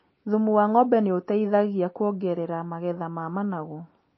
Thumu wa ng’ombe nĩ ũteithagia kuongerera magetha ma managu.